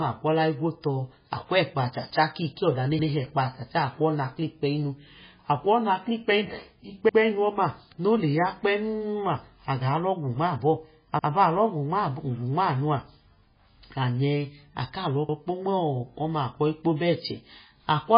akwu tọ, akwu ẹkpa achaha kikeyi ọda ne hẹkpa achecha a akwu o̱yi na klikpẹyinu, akmu ọyo na klikpẹyi ikpẹyi ọma, oleya ya kpem ma aga lọ gwu nmabọ abn ga lọ gwu nmabọu a swallow saliva anye, aka lọ kpo nmọ ọma akwu ọyi kpo bẹchẹ, akwu